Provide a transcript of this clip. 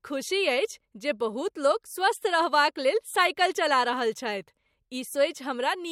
खुसी अछि जे बहुत लोक स्वस्थ रहबाक लेल साइकिल चला रहल छथि। ई सोचि हमरा